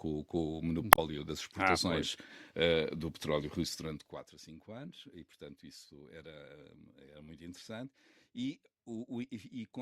com, com o monopólio das exportações ah, ah do petróleo russo durante 4 a 5 anos, e portanto isso era, era muito interessante. E o, o, e,